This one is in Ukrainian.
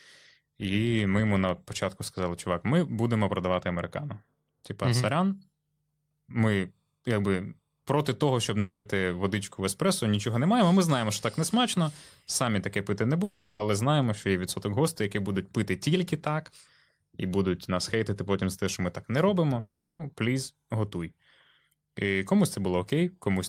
І ми йому на початку сказали, чувак, ми будемо продавати американу. Типа, mm сарян, ми якби проти того, щоб налити водичку в еспресо, нічого не маємо. Ми знаємо, що так не смачно, самі таке пити не але знаємо, що є відсоток гостей, які будуть пити тільки так, і будуть нас хейтити потім з те, що ми так не робимо. пліз, готуй. І комусь це було окей, комусь